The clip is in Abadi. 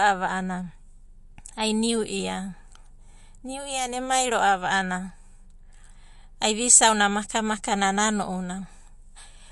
ro'ava a'ana ai niu ia. Niu iana emai ro'ava a'anana ai vuisauna maka maka nana ounanai.